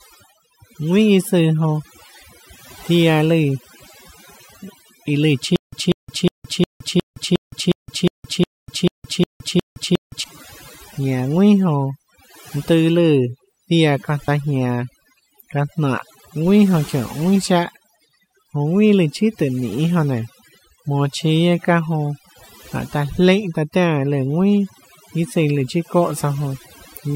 jnánhå ðuinà jonã çiónhå ðuinà siáhã jonã ðuinà lùã chíà tùhå ninê jonã nénå jmonå chíâ guiaâ çánhã jonã jánhå taã jleínhã taã tiánã iâ lùã ðuinà guiâ søã iã chiâ çóhã tsouã jonã